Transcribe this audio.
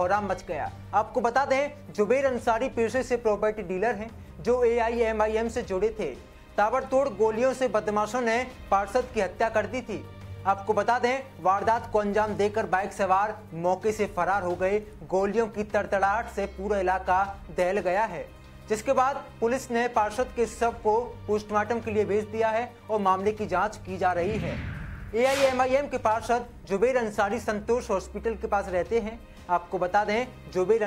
कोहरा मच गया आपको बता दें जुबेर अंसारी पेशे से प्रॉपर्टी डीलर हैं जो ए से जुड़े थे ताबड़तोड़ गोलियों से बदमाशों ने पार्षद की हत्या कर दी थी आपको बता दें वारदात को अंजाम देकर बाइक सवार मौके से फरार हो गए गोलियों की तड़तड़ाहट से पूरा इलाका दहल गया है जिसके बाद पुलिस ने पार्षद के सब को पोस्टमार्टम के लिए भेज दिया है और मामले की जांच की जा रही है एआईएमआईएम के पार्षद जुबेर अंसारी संतोष हॉस्पिटल के पास रहते हैं आपको बता दें जुबेर